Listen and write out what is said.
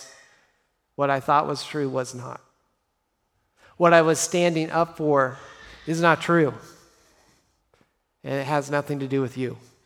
what I thought was true was not. What I was standing up for is not true. And it has nothing to do with you